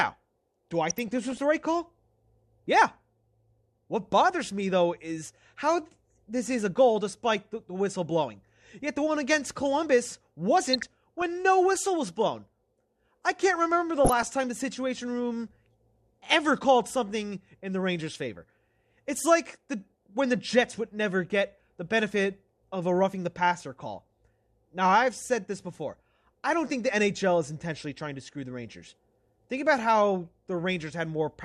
Now, do I think this was the right call? Yeah. What bothers me though is how this is a goal despite the, whistle blowing yet the one against Columbus wasn't when no whistle was blown. I can't remember the last time the Situation Room ever called something in the Rangers' favor. It's like the when the Jets would never get the benefit of a roughing the passer call. Now, I've said this before. I don't think the NHL is intentionally trying to screw the Rangers. Think about how the Rangers had more power